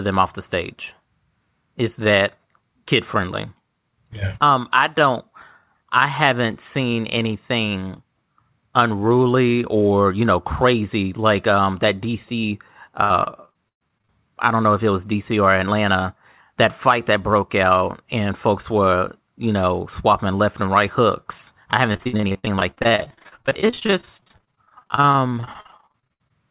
them off the stage. Is that kid friendly? Yeah. Um, I don't. I haven't seen anything unruly or you know crazy like um that DC. Uh, I don't know if it was DC or Atlanta. That fight that broke out and folks were you know swapping left and right hooks. I haven't seen anything like that, but it's just um